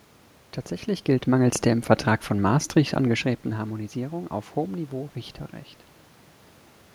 Tatsächlich gilt mangels der im Vertrag von Maastricht angestrebten Harmonisierung auf hohem Niveau Richterrecht.